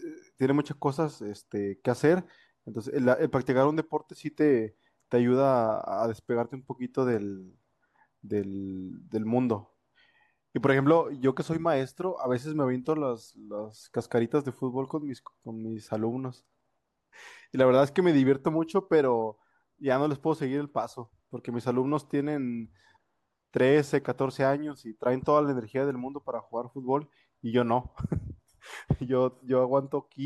tiene muchas cosas este, que hacer. Entonces, el, el practicar un deporte sí te, te ayuda a, a despegarte un poquito del, del, del mundo. Y por ejemplo, yo que soy maestro, a veces me aviento las, las cascaritas de fútbol con mis, con mis alumnos. Y la verdad es que me divierto mucho, pero ya no les puedo seguir el paso, porque mis alumnos tienen 13 14 años y traen toda la energía del mundo para jugar fútbol y yo no. Yo, yo aguanto